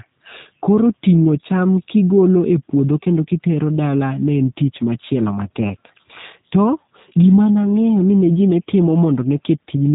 Koro ting'o cham kigolo e puodho kendo kitero dala ne en tich machielo matek. To gima nang'eyo ni ne ji ne timo mondo neket tijni